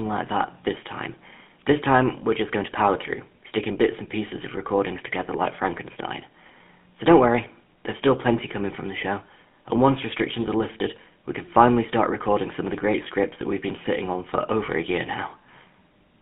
like that this time. This time, we're just going to power through, sticking bits and pieces of recordings together like Frankenstein. So don't worry, there's still plenty coming from the show, and once restrictions are lifted, we can finally start recording some of the great scripts that we've been sitting on for over a year now.